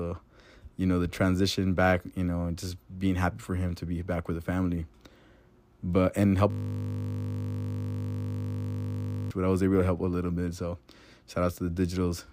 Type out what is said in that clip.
the, you know, the transition back, you know, and just being happy for him to be back with the family, but and helping but I was able to help a little bit. So shout out to the digitals.